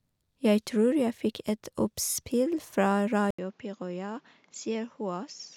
- Jeg tror jeg fikk et oppspill fra Raio Piiroja, sier Hoås.